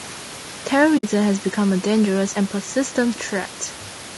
terrorism has become a dangerous and persistent threat